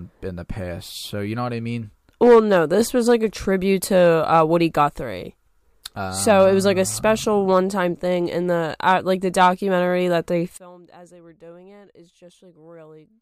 in the past. So you know what I mean? Well, no, this was like a tribute to uh, Woody Guthrie. Uh, so it was like a special ah. one-time thing, and the uh, like the documentary that they filmed as they were doing it is just like really